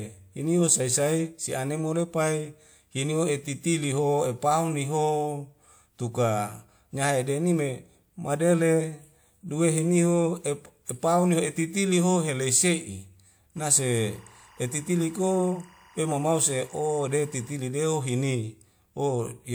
hiniwa sai sai si'ane molo pai hiniuw etitiue lihoho epau niho tuka nyai denime madele duwe heuh ep epawni ni ho'titileho helei sei'i nase etitiliko pemau mau sae o deu titili deu hini o